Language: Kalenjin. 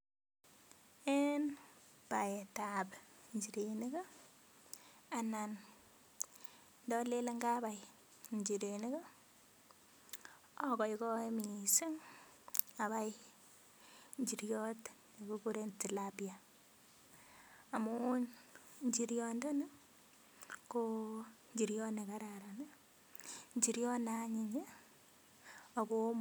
En baetab njirenik iianan ndolelen kabi njirenik ii agoigoi missing abai njiryot nekikuren Tilapia, amun njiryondani ko njiryot nekararan ii, njiryot neanyiny ii, ako